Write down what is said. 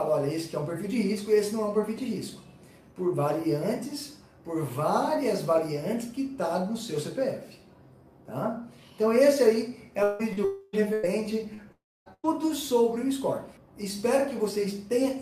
fala, olha, esse que é um perfil de risco e esse não é um perfil de risco. Por variantes, por várias variantes que está no seu CPF. Tá? Então esse aí é o vídeo de referente tudo sobre o score. Espero que vocês tenham